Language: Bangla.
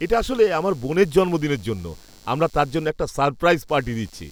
এটা আসলে আমার বোনের জন্মদিনের জন্য। আমরা তার জন্য একটা সারপ্রাইজ পার্টি দিচ্ছি।